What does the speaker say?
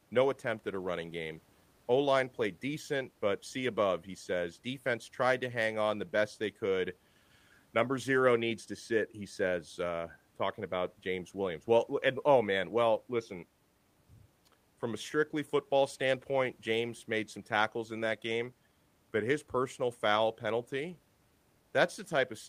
no attempt at a running game. O line played decent, but see above, he says. Defense tried to hang on the best they could. Number zero needs to sit, he says, uh, talking about James Williams. Well, and oh man, well, listen, from a strictly football standpoint, James made some tackles in that game, but his personal foul penalty, that's the type of